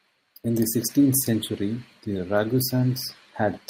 In the sixteenth century the Ragusan's had